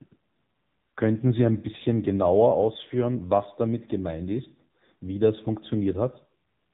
Könnten Sie ein bisschen genauer ausführen, was damit gemeint ist, wie das funktioniert hat?